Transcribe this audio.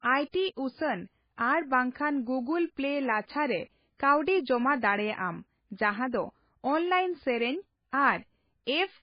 ᱟᱭᱴᱤᱩᱥᱚᱱ ᱟᱨᱵᱟᱝᱠᱷᱟᱱ Google play ᱞᱟᱪᱷᱟ ᱨᱮ ᱠᱟᱣᱰᱤ ᱡᱚᱢᱟ ᱫᱟᱲᱮᱭᱟᱜ ᱟᱢ ᱡᱟᱦᱟ ᱫᱚ ᱚᱱᱞᱟᱭᱤᱱ ᱥᱮᱨᱮᱧ ᱟᱨ ᱮᱯᱷ